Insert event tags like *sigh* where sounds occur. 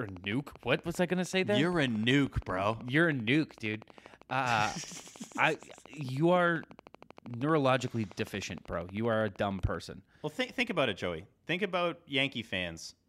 a nuke. What was I gonna say? That you're a nuke, bro. You're a nuke, dude. Uh, *laughs* I, you are neurologically deficient, bro. You are a dumb person. Well, think think about it, Joey. Think about Yankee fans